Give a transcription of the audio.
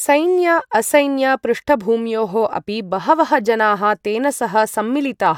सैन्य असैन्य पृष्ठभूम्योः अपि बहवः जनाः तेन सह सम्मिलिताः।